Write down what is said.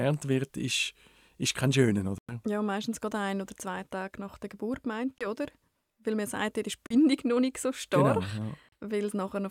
wird, ist, ist kein schöner, oder? Ja, meistens gerade ein oder zwei Tage nach der Geburt, meinte ich, oder? Weil man sagt, die Bindung noch nicht so stark. Genau, ja weil es nachher noch